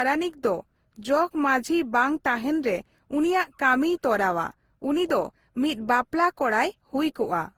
ᱫᱚ ᱡᱚᱜᱽᱢᱟᱸᱹᱡᱷᱤ ᱵᱟᱝ ᱛᱟᱸᱦᱮᱱ ᱨᱮ ᱩᱱᱤᱭᱟᱜ ᱠᱟᱹᱢᱤᱭ ᱛᱚᱨᱟᱣᱟ ᱾ ᱩᱱᱤᱫᱚ ᱢᱤᱫ ᱵᱟᱯᱞᱟ ᱠᱚᱲᱟᱭ ᱦᱩᱭ ᱠᱚᱜᱼᱟ ᱾